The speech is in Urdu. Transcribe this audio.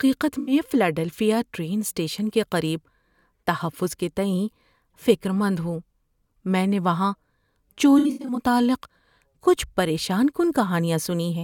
حقیقت فلاڈیلفیا ٹرین اسٹیشن کے قریب تحفظ کے تئیں فکر مند ہوں۔ میں نے وہاں چوری سے متعلق کچھ پریشان کن کہانیاں سنی ہیں۔